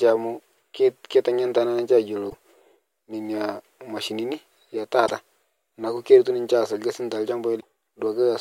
amu ket keteng'enita naa ninche ayolou neina mashinini etaata, naaku keretu ninche aas lgasi te lchambai duake